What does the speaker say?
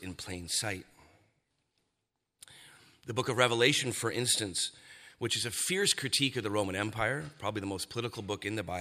in plain sight. The book of Revelation, for instance, which is a fierce critique of the Roman Empire, probably the most political book in the